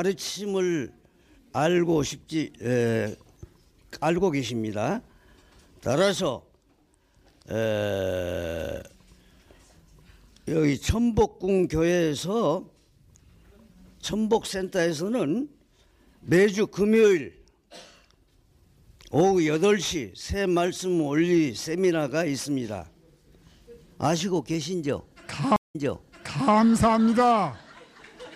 가르침을 알고 싶지 에, 알고 계십니다. 따라서 에, 여기 천복궁 교회에서 천복센터에서는 매주 금요일 오후 8시 새 말씀 원리 세미나가 있습니다. 아시고 계신지 감사합니다.